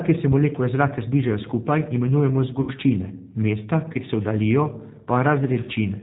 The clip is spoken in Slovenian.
kjer se molekule zraka zbližajo skupaj, imenujemo zgoščine, mesta, kjer se oddaljijo, pa razredčine.